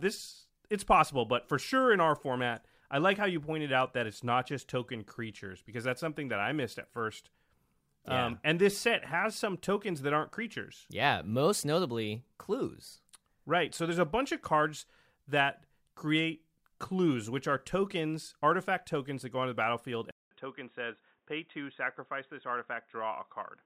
this, it's possible. But for sure, in our format, I like how you pointed out that it's not just token creatures because that's something that I missed at first. Um, yeah. Um, and this set has some tokens that aren't creatures. Yeah, most notably clues. Right. So there's a bunch of cards that create clues, which are tokens, artifact tokens that go onto the battlefield, and the token says, pay two, sacrifice this artifact, draw a card.